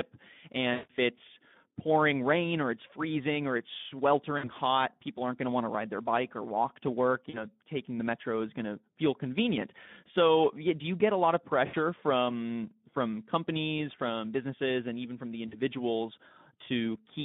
and if it's pouring rain or it's freezing or it's sweltering hot. People aren't going to want to ride their bike or walk to work. taking the metro is going to feel convenient. So, yeah, do you get a lot of pressure from from companies, from businesses, and even from the individuals to keep